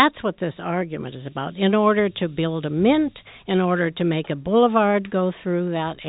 what this argument is about. In order to build a mint, in order to make a boulevard go through that